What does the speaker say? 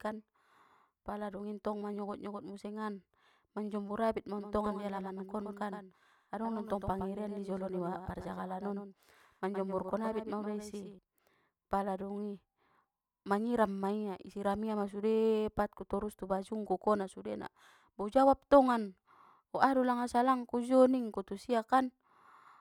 kan, pala dungintong manyogot nyogot musengan manjombur abit mauntongan i alaman kon kan adong dontong pangirean i jolo ni wa, parjagalan non manjomburkon abit mau da isi pala dungi, manyiram ma ia isiram ia ma sude pat ku torus tu bajungku kona sudena bo ujawab ntongan bo aha do langa salangku jo ningku tu sia kan